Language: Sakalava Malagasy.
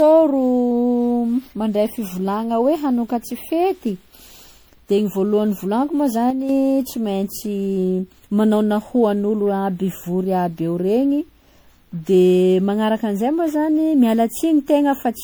zô ro mandray fivolagna hoe hanokatsy fety: de gny vôlohany volagniko moa zany manao nahoan'olo aby vory aby ao regny, de magnarakan'izay moa zany miala tsiny tegna fa tsy